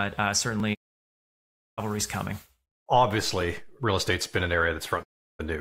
but uh, certainly, cavalry's coming. Obviously, real estate's been an area that's front